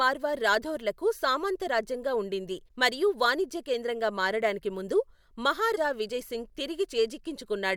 మార్వార్ రాథోర్లకు సామంతరాజ్యంగా ఉండింది మరియు వాణిజ్య కేంద్రంగా మారడానికి ముందు మహారాజా విజయ్ సింగ్ తిరిగి చేజిక్కించుకున్నాడు.